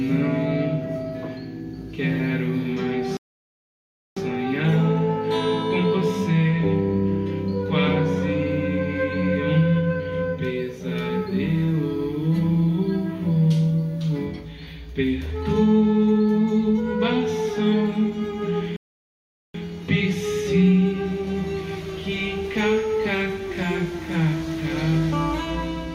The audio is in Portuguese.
perturbação psíquica.